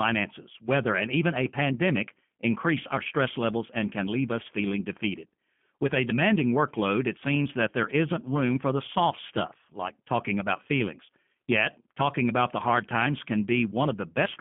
finances, weather, and even a pandemic increase our stress levels and can leave us feeling defeated. With a demanding workload, it seems that there isn't room for the soft stuff, like talking about feelings. Yet, talking about the hard times can be one of the best